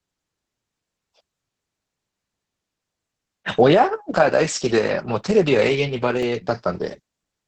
親が大好きで、もうテレビは永遠にバレエだったんで、